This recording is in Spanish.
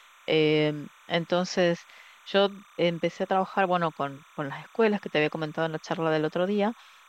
Em, entonces, yo empecé a trabajar, bueno, con, con las escuelas que te había comentado en la charla del otro día,